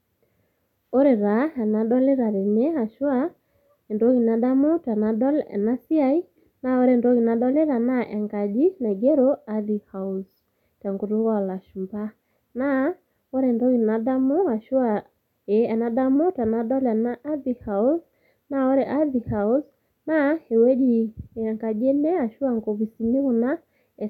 Ore taa enadolita tene ashuaa entoki nadamu tenadol siai, naa ore entoki nadolita naa enkaji naigero ardhi house tenkutuk olashumba. Naa ore entoki nadamu ashuaa ee enadamu tenadol ena ardhi house. Naa ore ardhi house naa ewueji enkaji ene ashuaa nkopisini kuna e